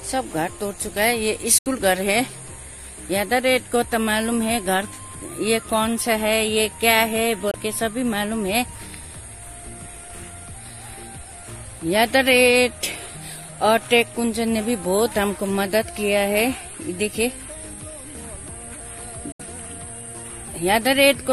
सब घर तोड़ चुका है ये स्कूल घर है ज्यादा रेड को तो मालूम है घर ये कौन सा है ये क्या है बोल के सभी मालूम है ज्यादा रेट और टेक कुंजन ने भी बहुत हमको मदद किया है देखिए यादव रेड को